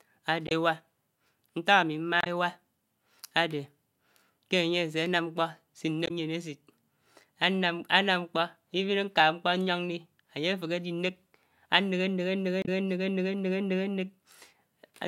ádè éwà, nták ámi mmághá éwà ádè kè ányè asè nàm mkpò sī nnèm mièn èsit ánám mkpò even nkà mkpò nyòng ndi ányè fèhè dī nnèk, ánnèk, ánnèk, nnèk. nnèk. nnèk. nnèk. nnèk. nnèk. nnèk. nnèk,